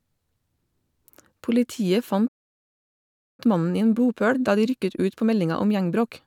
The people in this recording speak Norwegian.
Politiet fant mannen i en blodpøl da de rykket ut på meldinga om gjeng-bråk.